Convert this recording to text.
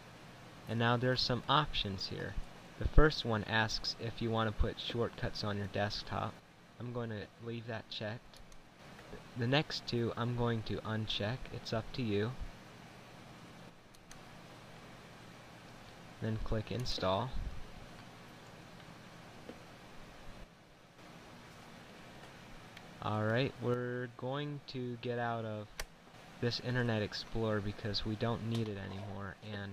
and now there's some options here the first one asks if you want to put shortcuts on your desktop I'm going to leave that checked the next two I'm going to uncheck it's up to you then click install Alright, we're going to get out of this Internet Explorer because we don't need it anymore and